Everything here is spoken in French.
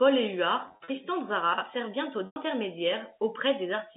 Paul Éluard, Tristan Tzara servent bientôt d'intermédiaires auprès des artistes.